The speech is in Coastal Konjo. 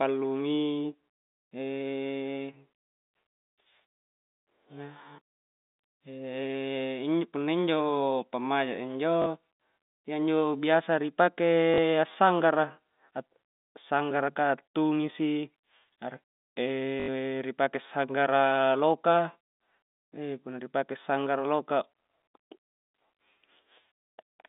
pallu mie in-punna injo pammaja'a injo iyanjo biasa ri pake a'sanggara a'sanggaraka, a'tumisi ri pake a'sanggara loka punna ri pake a'sanggara loka